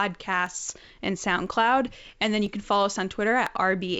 Podcasts, and SoundCloud. And then you can follow us on Twitter at